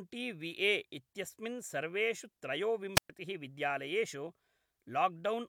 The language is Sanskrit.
काउण्टी विए इत्यस्मिन् सर्वेषु त्रयोविंशतिः विद्यालयेषु लाक्डौन्